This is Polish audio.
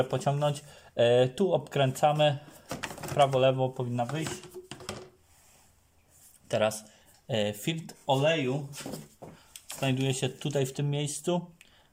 pociągnąć. E, tu obkręcamy, prawo, lewo powinna wyjść. Teraz e, filtr oleju znajduje się tutaj w tym miejscu.